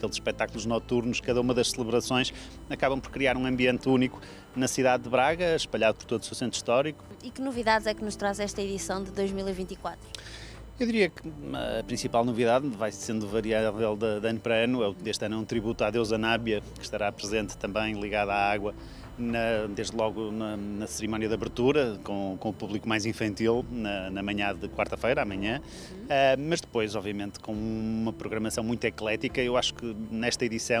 naqueles espetáculos noturnos, cada uma das celebrações acabam por criar um ambiente único na cidade de Braga, espalhado por todo o seu centro histórico. E que novidades é que nos traz esta edição de 2024? Eu diria que hum, a principal novidade vai sendo variável de, de ano para ano. É este ano é um tributo à deusa Nábia, que estará presente também ligada à água na, desde logo na, na, cerimónia de abertura, com, com, o público mais infantil, na, na manhã de quarta-feira, amanhã, uh, mas depois, obviamente, com uma programação muito eclética. Eu acho que nesta edição,